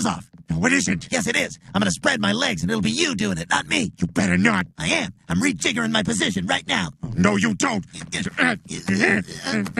off. No, it isn't. Yes, it is. I'm going to spread my legs and it'll be you doing it, not me. You better not. I am. I'm rejiggering my position right now. Oh, no, you don't. what